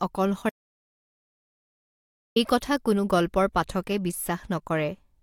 অকলশৰে এই কথা কোনো গল্পৰ পাঠকে বিশ্বাস নকৰে